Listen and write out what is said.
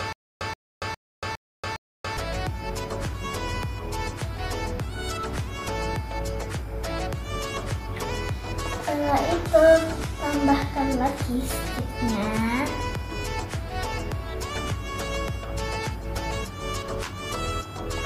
setelah itu tambahkan lagi stiknya nah,